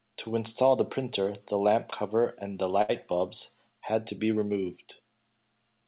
To install the printer, the lamp cover and light bulbs had to be removed.